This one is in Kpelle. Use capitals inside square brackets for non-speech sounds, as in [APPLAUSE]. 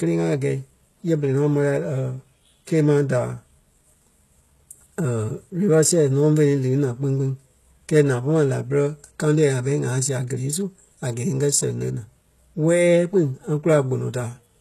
kélee ŋa kɛ̀ gɛ̀i yɛ berei nɔ ŋa môi la [HESITATION] Cape Mount da [HESITATION] River cess nɔ ɓé ḿve ni lí ti naa kpîŋ kpîŋ. Kɛɛ naa pôlu ma Liberia County ŋai bɛ ŋá sia gelee su a gɛɛ ŋ́gɛ sɛŋ lɛ́ naa. Wɛɛ kpîŋ ŋa kula Gbono-taa.